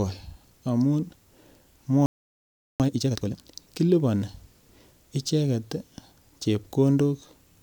amun mwae icheket kole kilipani chepkondok